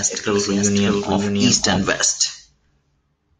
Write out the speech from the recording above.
ecclesiastical reunion of East and West.